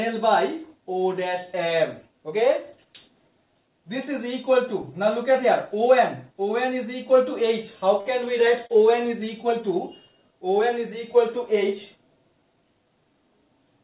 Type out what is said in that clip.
nl by o dash m okay This is equal to, now look at here, On. On is equal to H. How can we write On is equal to? On is equal to H.